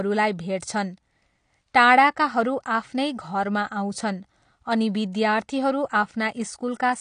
भेट्छन्, टाढाकाहरू आफ्नै घरमा आउँछन्, अनि विद्यार्थीहरू आफ्ना स्कुलका